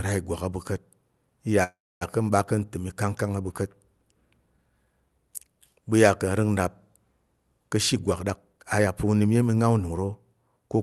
nra igwak a ɓu ka̱t i yà ka̱ mɓa ka̱ ntəm ikangkang a ɓu ka̱t. Ɓu yà ka̱ nrəng nnap ka̱she ìgwak ɗak a ya pa̱ u nəm iya̱m inga ûnəm ro ko